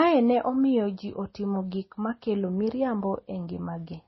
Mae ne omiyo ji otimo gik ma kelo miriambo e ngimagi.